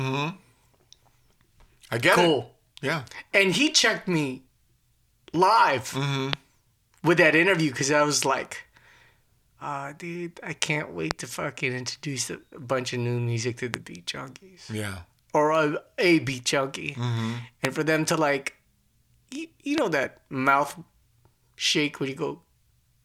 mm-hmm. I get cool. it. Yeah. And he checked me live mm-hmm. with that interview because I was like, uh, dude, I can't wait to fucking introduce a bunch of new music to the Beat Junkies. Yeah. Or a, a Beat Junkie. Mm-hmm. And for them to like, you, you know that mouth shake when you go,